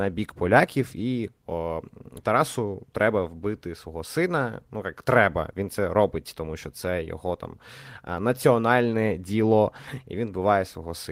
на бік поля поляків, і о, Тарасу треба вбити свого сина. Ну як треба, він це робить, тому що це його там е, національне діло, і він вбиває свого сина.